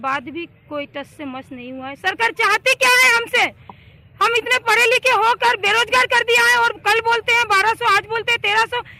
बाद भी कोई टस से मस नहीं हुआ है सरकार चाहती क्या है हमसे हम इतने पढ़े लिखे होकर बेरोजगार कर दिया है और कल बोलते हैं बारह आज बोलते हैं तेरह